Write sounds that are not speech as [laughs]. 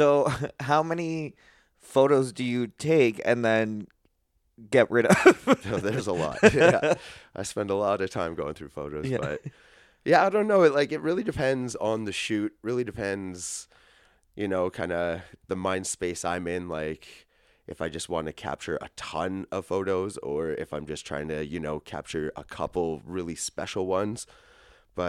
So, [laughs] how many photos do you take and then get rid of? [laughs] no, there's a lot. Yeah. I spend a lot of time going through photos, yeah. but yeah, I don't know. It like it really depends on the shoot. Really depends you know, kind of the mind space I'm in. Like, if I just want to capture a ton of photos or if I'm just trying to, you know, capture a couple really special ones.